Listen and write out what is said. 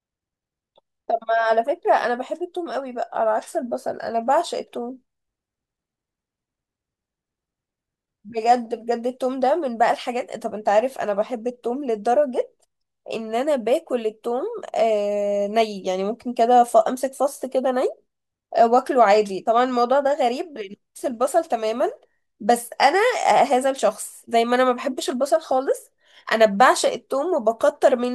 طب ما على فكره انا بحب التوم قوي بقى على عكس البصل انا بعشق التوم بجد بجد التوم ده من بقى الحاجات طب انت عارف انا بحب التوم لدرجة ان انا باكل التوم آه ني يعني ممكن كده ف... امسك فص كده ني آه، واكله عادي طبعا الموضوع ده غريب لان بحس البصل تماما بس انا آه، هذا الشخص زي ما انا ما بحبش البصل خالص انا بعشق التوم وبكتر منه